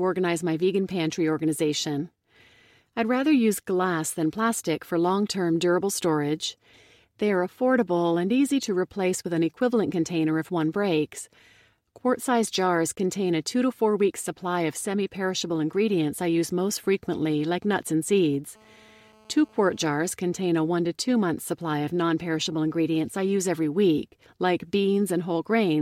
organize my vegan pantry organization. I'd rather use glass than plastic for long term durable storage. They are affordable and easy to replace with an equivalent container if one breaks. Quart sized jars contain a two to four week supply of semi perishable ingredients I use most frequently, like nuts and seeds. Two quart jars contain a one to two month supply of non perishable ingredients I use every week, like beans and whole grains